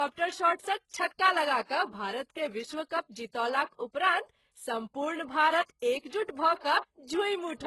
शॉटसँ छक्का लगा कऽ भारतकेँ विश्व कप जितौलाक उपरान्त सम्पूर्ण भारत एकजुट भऽ कऽ झूमि